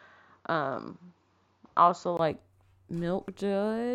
Um, also like milk duds